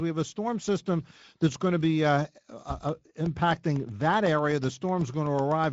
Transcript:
we have a storm system that's going to be uh, uh, uh, impacting that area. The storm's going to arrive